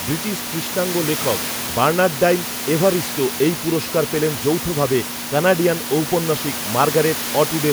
British কৃষ্ণাঙ্গ লেখক Bernardine Evaristo এই পুরস্কার পেলেন যৌথভাবে কানাডিয়ান ঔপন্যাসিক মার্গারেট অটউডের